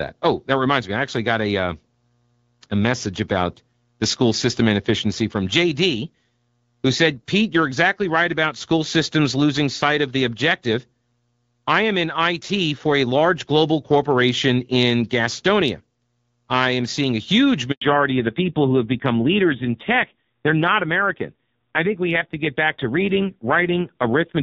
that. Oh, that reminds me. I actually got a, uh, a message about the school system inefficiency from JD, who said, Pete, you're exactly right about school systems losing sight of the objective I am in IT for a large global corporation in Gastonia. I am seeing a huge majority of the people who have become leaders in tech, they're not American. I think we have to get back to reading, writing, arithmetic